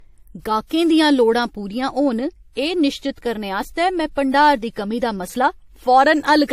गाह्कें दियां लोड़ा पूरियां होन, एह् निश्चत करने आस्तै में भंडार दी कमी दा मसला फौरन हल्ल